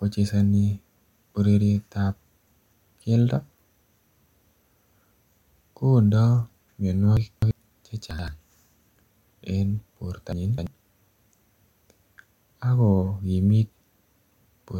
kochesoni ureriet ab keldo koondoi mianwogik Che Chang en bortanyin ak kogimit bortanyin